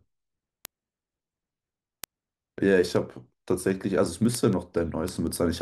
Ja, ich habe tatsächlich, also es müsste noch der neueste mit sein. Ich